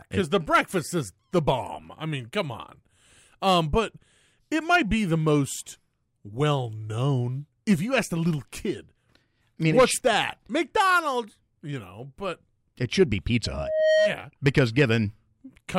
because the breakfast is the bomb. I mean, come on. Um, but it might be the most well known. If you asked a little kid, I mean, what's sh- that? McDonald's, you know, but it should be Pizza Hut. Yeah, because given